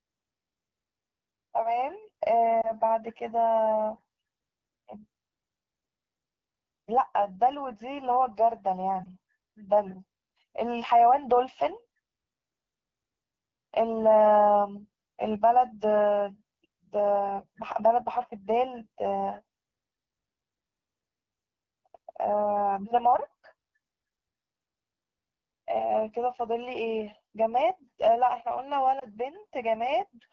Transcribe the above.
تمام آه بعد كده لا الدلو دي اللي هو الجردل يعني دلو الحيوان دولفين ال- آم، البلد آه، د- بح- بلد بحرف الدال د- آه، دنمارك آه كده فاضل لي ايه جماد آه لا احنا قلنا ولد بنت جماد